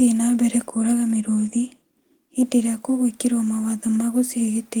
na mbere kuraga mĩrũthi hindĩ ĩrĩa kugwĩkĩriwa mawatho ma gũcihee gĩtio